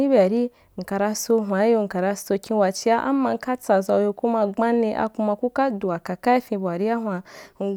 be arî mkara so hwan’iyo nka ra so kin wachia amma nka tsazauyo koma gbannî akuma ku ka dua kaka ifin buaria hun’a,